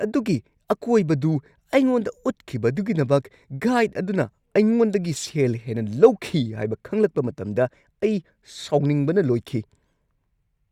ꯑꯗꯨꯒꯤ ꯑꯀꯣꯏꯕꯗꯨ ꯑꯩꯉꯣꯟꯗ ꯎꯠꯈꯤꯕꯗꯨꯒꯤꯗꯃꯛ ꯒꯥꯏꯗ ꯑꯗꯨꯅ ꯑꯩꯉꯣꯟꯗꯒꯤ ꯁꯦꯜ ꯍꯦꯟꯅ ꯂꯧꯈꯤ ꯍꯥꯏꯕ ꯈꯪꯂꯛꯄ ꯃꯇꯝꯗ ꯑꯩ ꯁꯥꯎꯅꯤꯡꯕꯅ ꯂꯣꯏꯈꯤ꯫